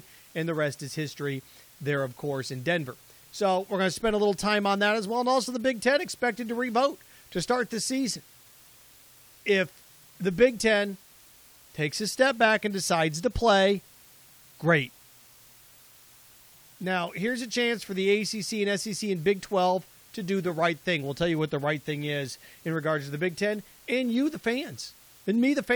and the rest is history there, of course, in Denver. So we're going to spend a little time on that as well. And also, the Big Ten expected to revote to start the season. If the Big Ten takes a step back and decides to play, great. Now, here's a chance for the ACC and SEC and Big 12 to do the right thing. We'll tell you what the right thing is in regards to the Big Ten and you, the fans, and me, the